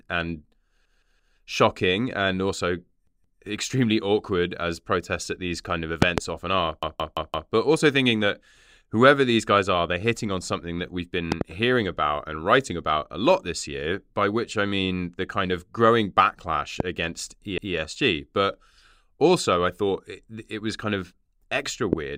and shocking and also extremely awkward as protests at these kind of events often are. But also thinking that whoever these guys are, they're hitting on something that we've been hearing about and writing about a lot this year, by which I mean the kind of growing backlash against ESG. But also, I thought it, it was kind of extra weird